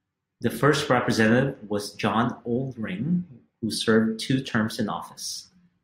The first representative was John Oldring who served two terms in office.